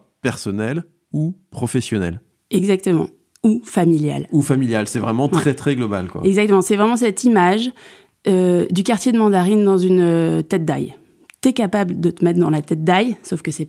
personnels ou professionnels. Exactement ou familial. Ou familial, c'est vraiment très très global. Quoi. Exactement, c'est vraiment cette image euh, du quartier de mandarine dans une euh, tête d'ail. tu es capable de te mettre dans la tête d'ail, sauf que c'est